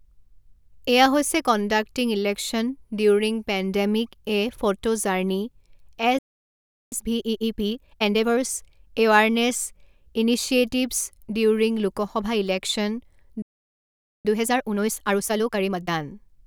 এয়া হৈছে conducting election during pandemic a photo journey, SVEEP endeavours awareness initiatives during Lok Sabha election, দুহেজাৰ ঊনৈছ আৰু চলো কৰে মতদান।